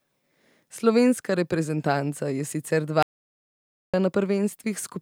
Slovenska reprezentanca je sicer na prvenstvih